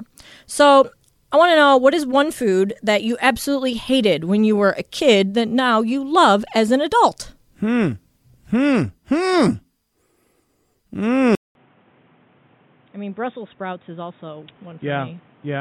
So I want to know what is one food that you absolutely hated when you were a kid that now you love as an adult? Hmm. Hmm. Hmm. Hmm. I mean, Brussels sprouts is also one for yeah. me. Yeah.